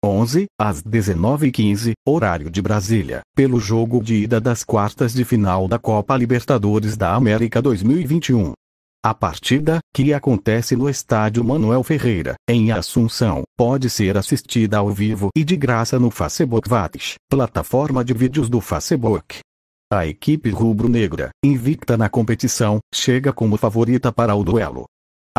11 às 19:15, horário de Brasília, pelo jogo de ida das quartas de final da Copa Libertadores da América 2021. A partida, que acontece no estádio Manuel Ferreira, em Assunção, pode ser assistida ao vivo e de graça no Facebook Vates, plataforma de vídeos do Facebook. A equipe rubro-negra, invicta na competição, chega como favorita para o duelo.